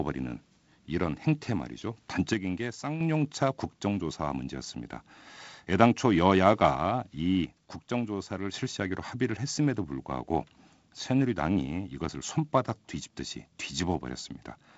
버리는 이런 행태 말이죠. 단적인 게 쌍용차 국정조사 문제였습니다. 애당초 여야가 이 국정조사를 실시하기로 합의를 했음에도 불구하고 새누리당이 이것을 손바닥 뒤집듯이 뒤집어 버렸습니다.